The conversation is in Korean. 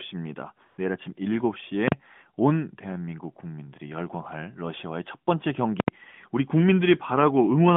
7시입니다. 내일 아침 7시에 온 대한민국 국민들이 열광할 러시아와의 첫 번째 경기, 우리 국민들이 바라고 응원하는